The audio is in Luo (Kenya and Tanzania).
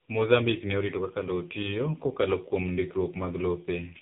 Mozambique ne orito kaka lowo tiyo kokalo kuom ndikruok mag lope.